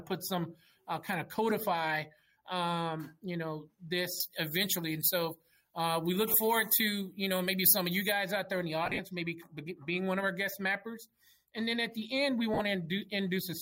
of put some, uh, kind of codify, um, you know, this eventually. And so uh, we look forward to, you know, maybe some of you guys out there in the audience, maybe being one of our guest mappers. And then at the end, we want to indu induce a